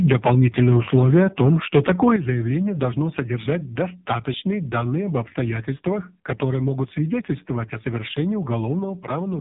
дополнительные условия о том, что такое заявление должно содержать достаточные данные об обстоятельствах, которые могут свидетельствовать о совершении уголовного